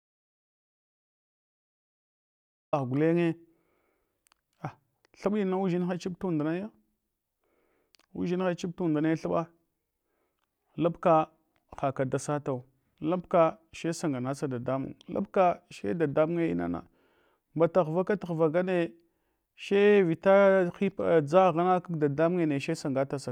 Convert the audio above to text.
uval gulenye thubunng udʒinha chiɓ tund naya, udʒina chiɓ tundna nece thuba, lubka haka da satawa, labka sai sangh nasa dadamun, labka she dadamunye inanana, ambta ghvaka ghva ngane, she vita hipa dʒagh kag dadamunye neche sangatasaka.